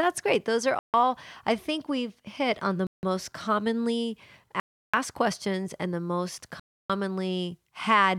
that's great. Those are all, I think we've hit on the most commonly asked questions and the most commonly had